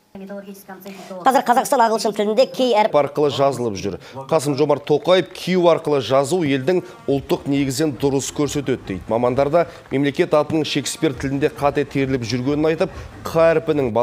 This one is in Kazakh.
Қазір Қазақстан ағылшын тілінде кей әріп арқылы жазылып жүр. Қасым Жомар Тоқаев кию арқылы жазу елдің ұлттық негізен дұрыс көрсетеді дейді. Мамандарда мемлекет атының Шекспир тілінде қате теріліп жүргенін айтып, Қ әрпінің